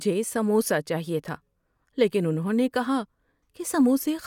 مجھے سموسہ چاہیے تھا لیکن انہوں نے کہا کہ سموسے